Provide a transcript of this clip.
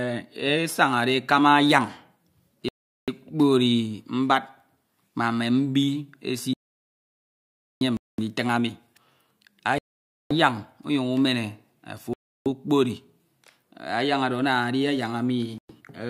esañade ekama anyañ ekpo mbad ma mme mbi esi nyem nditi emi. Anyam unyuñ ume e, ofo okpori, anyañ oro ana edi anyañ emi